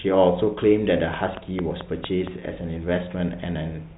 she also claimed that the husky was purchased as an investment and